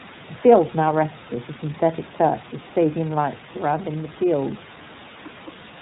The field now rests as synthetic turf with stadium lights surrounding the field.